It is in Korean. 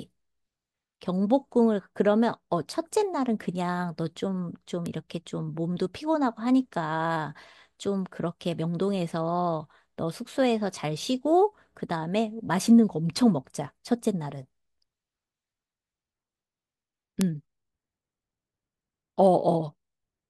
경복궁을 그러면 어 첫째 날은 그냥 너 좀 좀 이렇게 좀 몸도 피곤하고 하니까 좀 그렇게 명동에서 너 숙소에서 잘 쉬고 그다음에 맛있는 거 엄청 먹자. 첫째 날은. 음. 어, 어,